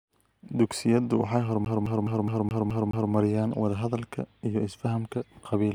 Dugsiyadu waxay horumariyaan wada-hadalka iyo isfahamka qabaa'ilka